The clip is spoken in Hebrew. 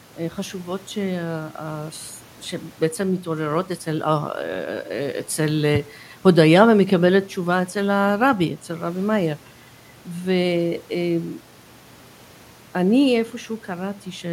אה, חשובות ש... שבעצם מתעוררות אצל, אה, אצל הודיה ומקבלת תשובה אצל הרבי, אצל רבי מאייר. ואני איפשהו קראתי